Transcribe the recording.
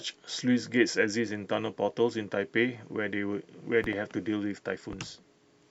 sluice gates exist in tunnel portals in Taipei where they would where they have to deal with typhoons